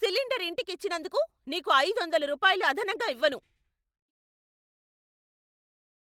Cylinder ఇంటికి ఇచ్చినందుకు నీకు ఐదొందల రూపాయలు అదనంగా ఇవ్వను. ఇది పట్టపగలే దోపిడి!